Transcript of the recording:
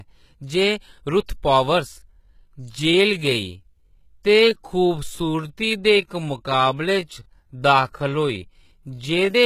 जे Ruth Powers jail गेई ते खूबसूरती दे इक मकाबले च दाखल होई जेह्‌‌‌दे